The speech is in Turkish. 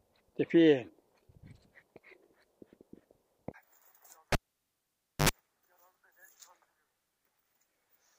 Tepin.